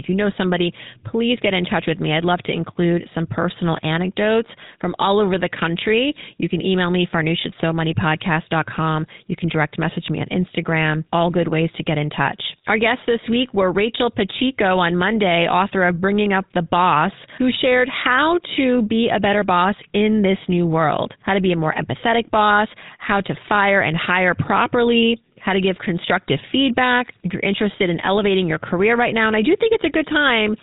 you know somebody, please get in touch with me. I'd love to include some personal anecdotes from all over the country. You can email me, farnoosh at somoneypodcast.com. You can direct message me on Instagram, all good ways to get in touch. Our guests this week were Rachel Pacheco on Monday, author of Bringing Up the Boss, who shared how to be a better boss in this new world, how to be a more empathetic boss, how to fire and hire properly, how to give constructive feedback. If you're interested in elevating your career right now, and I do think it's a good time for